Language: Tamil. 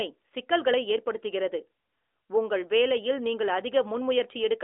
சிக்கல்களை ஏற்படுத்துகிறது, உங்கள் வேலையில் நீங்கள் அதிக முன்முயற்சி எடுக்கத்